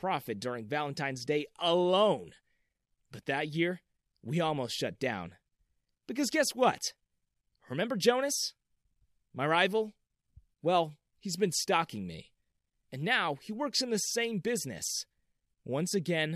profit during Valentine's Day alone. But that year, we almost shut down. Because guess what? Remember Jonas? My rival? Well, he's been stalking me. And now he works in the same business. Once again,